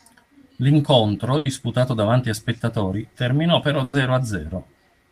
L'incontro, disputato davanti a spettatori, terminò però zero a zero.